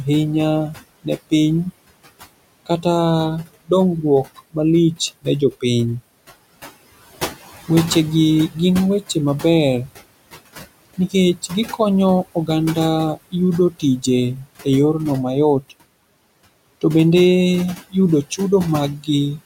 ahinya ne piny kata dongruok malich ne jopiny. Wechegi gin weche maber nikech gikonyo oganda yudo tije eyorno mayot to bende yudo chudo mag gi